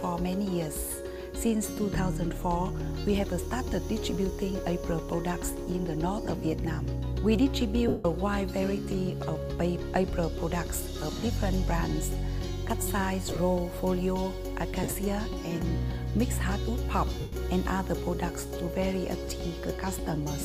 for many years. Since 2004, we have started distributing April products in the north of Vietnam. We distribute a wide variety of April products of different brands, cut size, roll, folio, acacia, and mixed hardwood pulp and other products to variety customer